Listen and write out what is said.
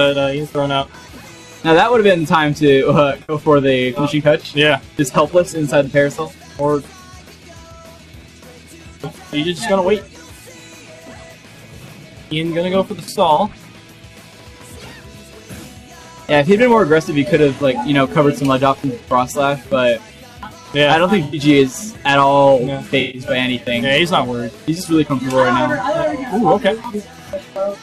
that uh, he's thrown out. Now that would have been time to uh, go for the finishing touch. Yeah. Just helpless inside the parasol. Or... Gigi's just gonna wait. Ian gonna go for the stall. Yeah, if he'd been more aggressive, he could have like you know covered some ledge off from cross slash, but yeah, I don't think GG is at all yeah. phased by anything. Yeah, he's not worried. He's just really comfortable right now. Ooh, okay.